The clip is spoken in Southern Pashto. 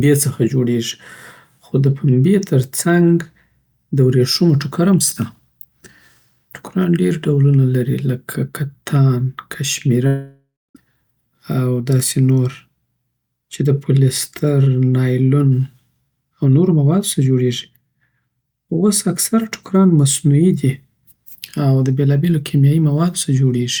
څخه جوړیږی. خو د پنبی ترڅنګ د وریښمو ټوکر هم سته. ټوکران ډیر ډولونه لری لکه کتان، کشمیره او داسی نور چی د پولیستر، نایلون او نورو موادو سه جوړیږی. اوس اکثره ټوکران مصنوعی دی او د بیلابیلو کیمیایی موادو سه څخه جوړیږی.